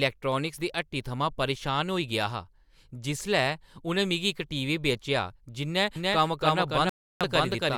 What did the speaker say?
electronics दी हट्टी थमां परेशान होई गेआ हा जिसलै उʼनें मिगी इक टीवी बेचेआ जिʼन्नै कम्म करना बंद करी दित्ता